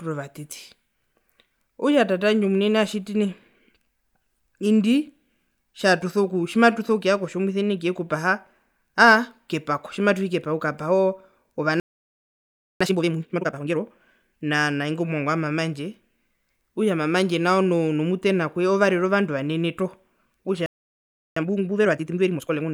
ovatiti. Okutja tate wandje omunene aatjiti nai indi tjaatuso tjimatuso kuya kotjomuise okuyekupaha aa aa kepako tjimatwii kepako okukapaha oo ovanatje imbove omuni tjimatukapaha ongero na naingo oo mwangu wa mama wandje okutja mama wandje nao nomutena owo varire ovandu ovanene tog, okutja mbu mbuveri ovatiti mbeveri moskole